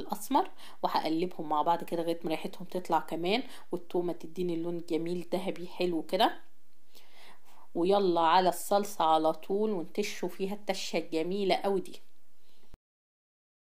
الاسمر وهقلبهم مع بعض كده لغايه ما ريحتهم تطلع كمان والتومه تديني اللون جميل ذهبي حلو كده ويلا على الصلصة على طول ونتشوا فيها التشة الجميلة أوي دي